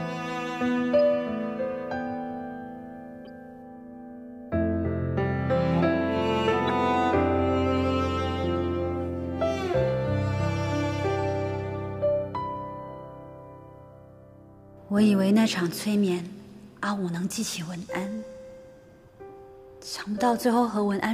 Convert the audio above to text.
我以为那场催眠，阿武能记起文安，想不到最后和文安